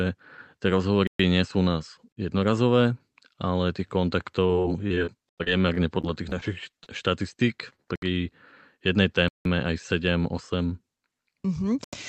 tie rozhovory nie sú u nás jednorazové, ale tých kontaktov je priemerne podľa tých našich štatistík pri jednej téme aj 7, 8 Uh-huh.